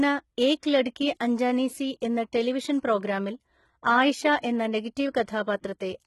ഏക് ലഡ്‌കി അഞ്ജാനി സി എന്ന ടെലിവിഷൻ പ്രോഗ്രാമിൽ ആയിഷ എന്ന നെഗറ്റീവ് കഥാപാത്രത്തെ